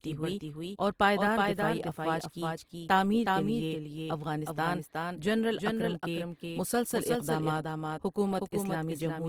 کی بڑھتی ہوئی اور پائیدار دفاعی افواج کی تعمیر کے لیے افغانستان جنرل اکرم کے مسلسل اقدامات حکومت اسلامی